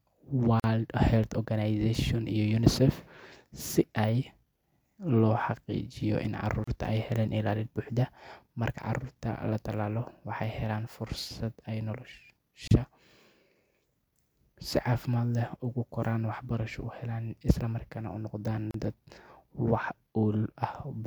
World Health Organization iyo UNICEF si loo xaqiijiyo in carruurtu ay helaan ilaalin buuxda. Marka carruurta la tallaalo, waxay helayaan fursad ay noloshooda si caafimaad leh ugu koraan, waxbarasho u helaan, isla markaana u noqdaan dad wax ku ool ah